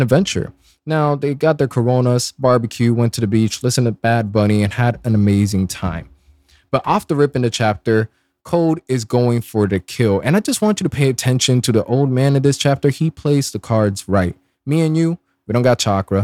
adventure. Now, they got their coronas, barbecue, went to the beach, listened to Bad Bunny, and had an amazing time. But off the rip in the chapter, Code is going for the kill. And I just want you to pay attention to the old man in this chapter. He plays the cards right. Me and you, we don't got chakra.